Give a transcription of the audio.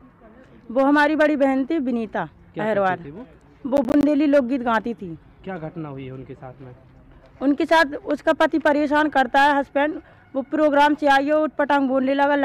वो हमारी बड़ी बहन थी विनीता अहरवाल वो? बुंदेली लोकगीत गाती थी क्या घटना हुई है उनके साथ में उनके साथ उसका पति परेशान करता है हस्बैंड वो प्रोग्राम से आई है उठ पटांग बोलने लगा